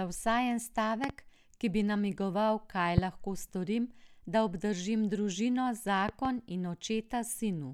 vsaj en stavek, ki bi namigoval, kaj lahko storim, da obdržim družino, zakon in očeta sinu.